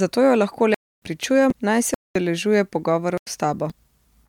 Zato jo lahko le prepričujem, naj se udeležuje pogovorov s tabo.